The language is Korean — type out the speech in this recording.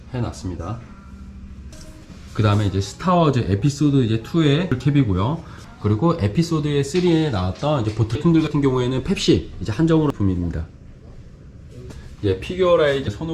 해놨습니다. 그 다음에 이제 스타워즈 에피소드 이제 2의 보틀캡이고요. 그리고 에피소드의 3에 나왔던 이제 보틀캡. 제품들 같은 경우에는 펩시 이제 한정으로 제품입니다. 이제 피규어라이즈